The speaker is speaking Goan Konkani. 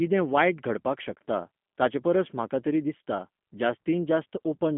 कितें वायटय घडपाक शकता, ताचेपरस म्हाका तरी दिसता, जास्तींत जास्त ओपन